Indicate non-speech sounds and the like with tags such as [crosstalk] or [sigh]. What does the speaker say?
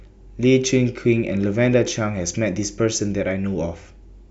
[noise] Lee Chin Koon and Lavender Chang has Met This Person that I know of